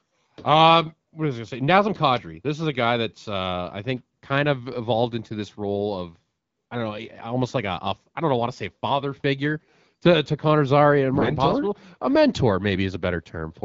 um, going to say? Nazem Kadri. This is a guy that's uh, I think kind of evolved into this role of I don't know, almost like a a I don't know, want to say father figure, to, to Connor Zary and Martin mentor? Possible. A mentor maybe is a better term for